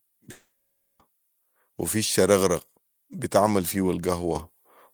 وفي الشرغرغ بتتعمل فيو القهوه